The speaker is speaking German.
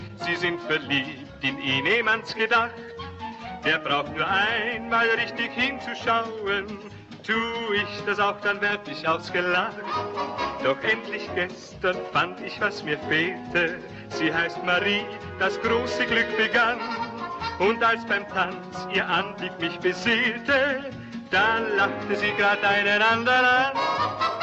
Sie sind verliebt, in ihn niemands gedacht. Der braucht nur einmal richtig hinzuschauen. Tu ich das auch, dann werd ich ausgelacht. Doch endlich gestern fand ich, was mir fehlte. Sie heißt Marie, das große Glück begann. Und als beim Tanz ihr Anblick mich beseelte, da lachte sie grad einen anderen an.